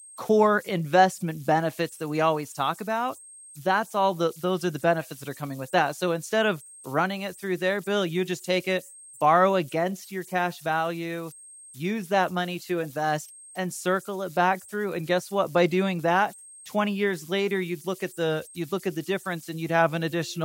core investment benefits that we always talk about. That's all the those are the benefits that are coming with that. So instead of running it through their Bill, you just take it, borrow against your cash value, use that money to invest and circle it back through. And guess what? By doing that, 20 years later you'd look at the you'd look at the difference and you'd have an additional